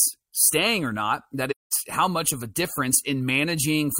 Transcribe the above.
is staying or not? That is, how much of a difference in managing